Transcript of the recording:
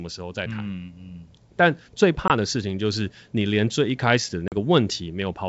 么时候再谈？但最怕的事情就是，你连最一开始的那个问题没有抛